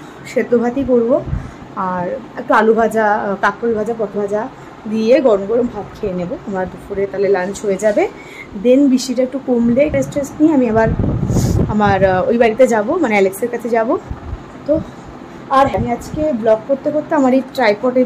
সেদ্ধ ভাতই করবো আর একটু আলু ভাজা কাঁকরোল ভাজা পটল ভাজা দিয়ে গরম গরম ভাত খেয়ে নেব আমার দুপুরে তাহলে লাঞ্চ হয়ে যাবে দেন বৃষ্টিটা একটু কমলে রেস্ট রেস্ট নিয়ে আমি আবার আমার ওই বাড়িতে যাব মানে অ্যালেক্সের কাছে যাব তো আর আমি আজকে ব্লগ করতে করতে আমার এই ট্রাইপডের